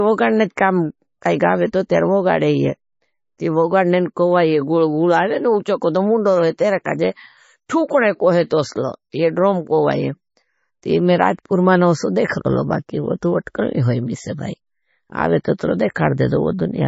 वेगला-वे ती मैं राजपूर्मा नहीं होसो, देख रहो लो बाकि, वो तो उठ्कल नहीं होई मिसे भाई, आवे तो तो देख खाड़ देदो, वो दो नहीं